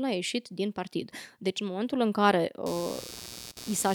a ieșit din partid. Deci în momentul în care uh, i s-a